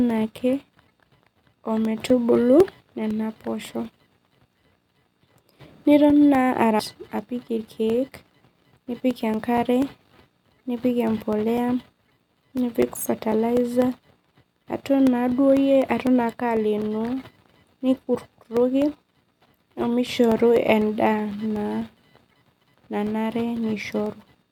enaake ometubulu nona poosho niton na aramata apik irkiek nipik enkare nipik embolea aton qkeyie aleeno nikurtoki omeshoru endaa nanare nishoru.